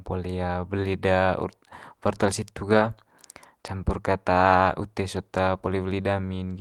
poli weli'd de wortel situ ga campur kat ute sot poli weli dami